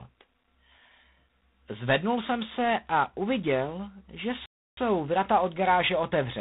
Zvednul jsem se a uviděl, že jsou vrata od garáže otevřena.